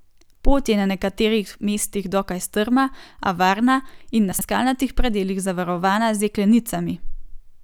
Pot je na nekaterih mestih dokaj strma, a varna in na skalnatih predelih zavarovana z jeklenicami.